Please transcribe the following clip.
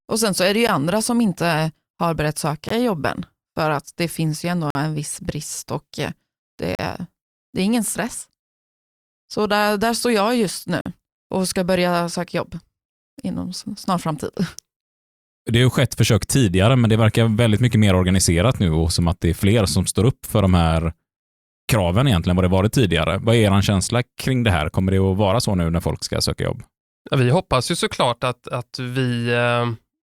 Och sen så är det ju andra som inte har börjat söka jobben, för att det finns ju ändå en viss brist och eh, det, det är ingen stress. Så där, där står jag just nu och ska börja söka jobb inom snar framtid. Det har skett försök tidigare, men det verkar väldigt mycket mer organiserat nu och som att det är fler som står upp för de här kraven egentligen, vad det varit tidigare. Vad är er känsla kring det här? Kommer det att vara så nu när folk ska söka jobb? Ja, vi hoppas ju såklart att, att vi eh